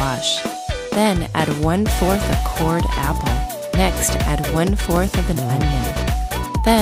squash. Then add 1 4th of cored apple. Next, add 1 4th of an onion.